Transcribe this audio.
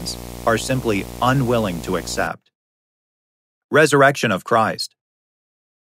are simply unwilling to accept. Resurrection of Christ.